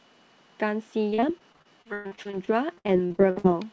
Ghanshyam Ramchundra and Birbal